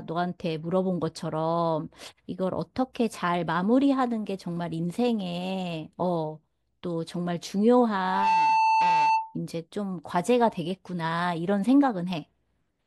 너한테 물어본 것처럼 이걸 어떻게 잘 마무리하는 게 정말 인생에, 어, 또 정말 중요한, 어, 이제 좀 과제가 되겠구나, 이런 생각은 해.